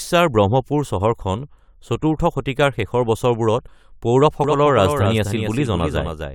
উৰিষ্যাৰ ব্ৰহ্মপুৰ চহৰখন ৪ৰ্থ শতিকাৰ শেষৰ বছৰবোৰত পৌৰৱসকলৰ ৰাজধানী আছিল বুলি জনা যায়।